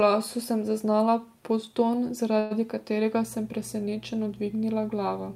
glasu sem zaznala podton, zaradi katerega sem presenečeno dvignila glavo.